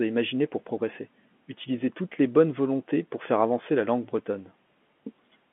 à imaginer pour progresser : utiliser toutes les bonnes volontés pour faire avancer la langue bretonne.